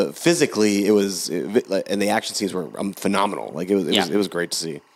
physically it was, it, and the action scenes were um, phenomenal. Like it was it, yeah. was, it was great to see.